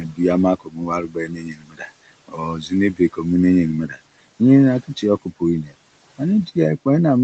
you make biuamake eyerinmuda ov ziniebe ke eyerinmuda, eyerinake tiyoke pieiyine anidiya ekpo enama